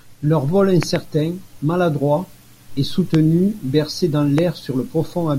Leur vol incertain, maladroit, est soutenu, bercé dans l'air sur le profond